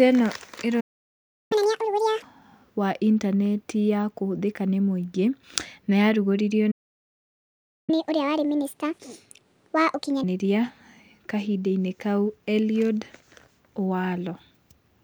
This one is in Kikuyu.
ĩno ĩronania ũrugũria wa intaneti ya kĩhũthĩka nĩ mũingĩ, na yarugũririo nĩ ũrĩa warĩ mĩnĩsta wa ũkinyanĩria kahinda-inĩ kau, Eliud Walo.